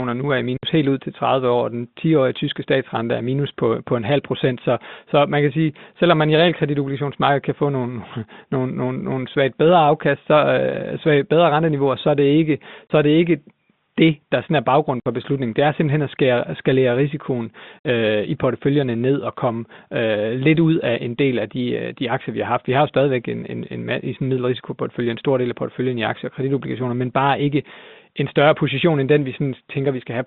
nu er i minus helt ud til 30 år, og den 10-årige tyske statsrente er minus på, på en halv procent. Så, så man kan sige, selvom man i realkreditobligationsmarkedet kan få nogle, nogle, nogle, nogle svagt bedre afkast, så, øh, svagt bedre renteniveauer, så er det ikke, så er det ikke det, der sådan er baggrund for beslutningen. Det er simpelthen at skære, skalere risikoen øh, i porteføljerne ned og komme øh, lidt ud af en del af de, øh, de aktier, vi har haft. Vi har jo stadigvæk en, en, en, en i sådan en middelrisikoportefølje, en stor del af porteføljen i aktier og kreditobligationer, men bare ikke en større position end den, vi sådan tænker, vi skal have